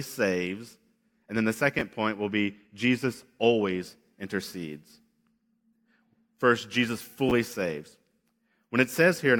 saves. And then the second point will be Jesus always intercedes. First, Jesus fully saves. When it says here in